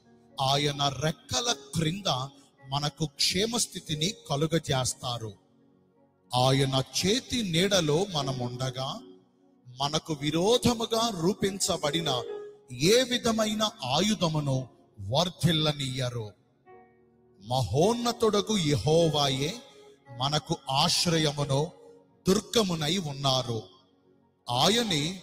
ఆయన రెక్కల క్రింద మనకు క్షేమస్థితిని కలుగజేస్తారు ఆయన చేతి నీడలో మనముండగా మనకు విరోధముగా రూపించబడిన ఏ విధమైన ఆయుధమును వర్ధిల్లనియ్యరు మహోన్నతుడగు యహోవాయే మనకు ఆశ్రయమును దుర్గమునై ఉన్నారు ఆయనే